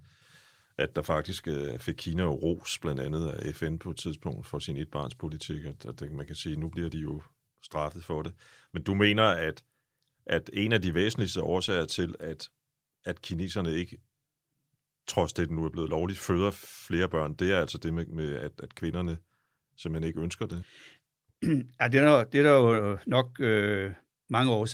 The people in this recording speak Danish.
at der faktisk øh, fik Kina jo ros blandt andet af FN på et tidspunkt for sin etbarnspolitik, at, at man kan sige, at nu bliver de jo straffet for det. Men du mener, at, at en af de væsentligste årsager til, at, at kineserne ikke, trods det, den nu er blevet lovligt, føder flere børn, det er altså det med, med at, at kvinderne simpelthen ikke ønsker det? Ja, det er der, det er der jo nok øh, mange årsager